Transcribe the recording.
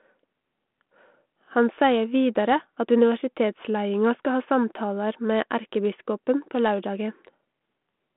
Han seier vidare at universitetsleiinga skal ha samtalar med erkebiskopen på laurdagen.